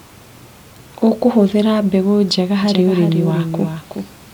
ũkũhũthĩra mbegũ njega harĩ ũrĩmi waku.